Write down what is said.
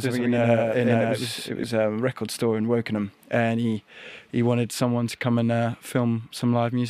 doing something in a in a, it was it was a record store in Wokingham, and he he wanted someone to come and uh, film some live music